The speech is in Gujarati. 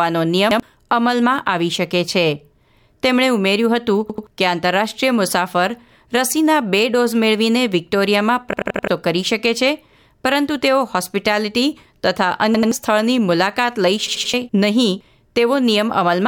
હોવાનો નિયમ અમલમાં આવી શકે છે તેમણે ઉમેર્યું હતું કે આંતરરાષ્ટ્રીય મુસાફર રસીના બે ડોઝ મેળવીને વિક્ટોરિયામાં પ્રવેશ તો કરી શકે છે પરંતુ તેઓ હોસ્પિટાલિટી તથા અન્ય સ્થળની મુલાકાત લઈ શકે નહીં તેવો નિયમ અમલમાં